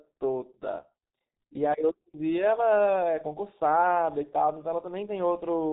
toda. E aí hoje em dia ela é concursada e tal, então ela também tem outro